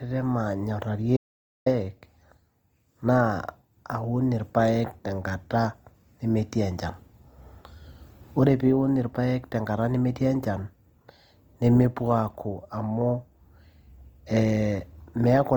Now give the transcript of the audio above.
natetema anyorarie irpaek naa aun irpaek tengata nemetii enchan, ore pee iun irpaek tangata nemetii enchan nemepuo aaku amu meeku